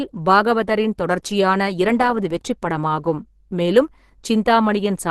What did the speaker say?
பாகவதரின் தொடர்ச்சியான இரண்டாவது வெற்றிப் படமாகும், மேலும் சிந்தாமணியின்